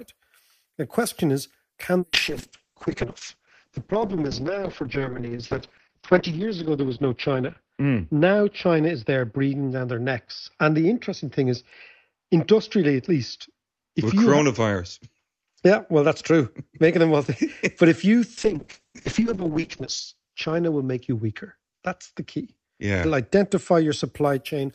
The question is, can they shift quick enough? The problem is now for Germany is that 20 years ago there was no China. Mm. Now China is there breathing down their necks. And the interesting thing is, industrially at least, if With you coronavirus. Have, yeah, well, that's true. Making them wealthy. but if you think, if you have a weakness, China will make you weaker. That's the key. Yeah. They'll identify your supply chain,